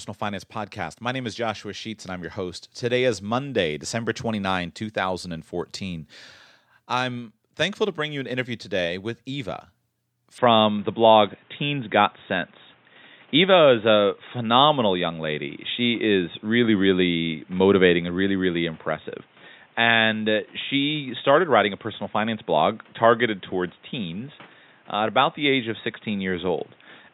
Finance Podcast. My name is Joshua Sheets and I'm your host. Today is Monday, December 29, 2014. I'm thankful to bring you an interview today with Eva from the blog Teens Got Sense. Eva is a phenomenal young lady. She is really, really motivating and really, really impressive. And uh, she started writing a personal finance blog targeted towards teens uh, at about the age of 16 years old.